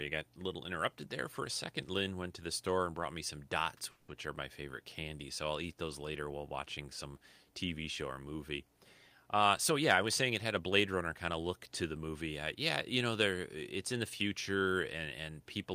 I got a little interrupted there for a second. Lynn went to the store and brought me some dots, which are my favorite candy. So I'll eat those later while watching some TV show or movie. Uh, so yeah, I was saying it had a Blade Runner kind of look to the movie. Uh, yeah, you know, there it's in the future, and and people